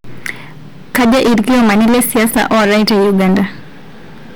Kaja lkiomani le siasa ootae te Uganda